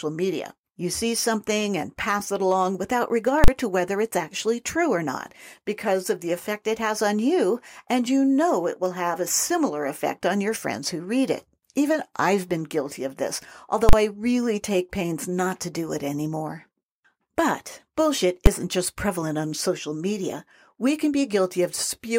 media. You see something and pass it along without regard to whether it's actually true or not because of the effect it has on you, and you know it will have a similar effect on your friends who read it. Even I've been guilty of this, although I really take pains not to do it anymore. But bullshit isn't just prevalent on social media. We can be guilty of spewing